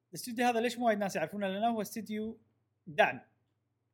الاستوديو هذا ليش مو وايد ناس يعرفونه لانه هو استوديو دعم